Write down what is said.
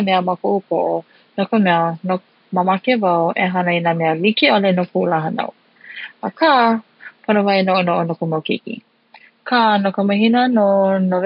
mea ma koʻu poʻo no ka mea mamake wau e hana i na mea likeʻole no koʻu lā hānau, aka pono wau e noʻonoʻo no koʻu mau keiki, aka no ka mahina o